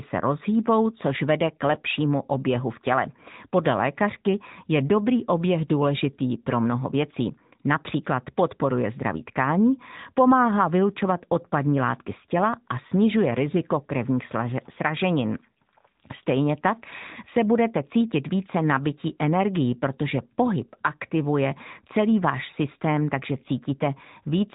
se rozhýbou, což vede k lepšímu oběhu v těle. Podle lékařky je dobrý oběh důležitý pro mnoho věcí. Například podporuje zdraví tkání, pomáhá vylučovat odpadní látky z těla a snižuje riziko krevních sraženin. Stejně tak se budete cítit více nabití energií, protože pohyb aktivuje celý váš systém, takže cítíte více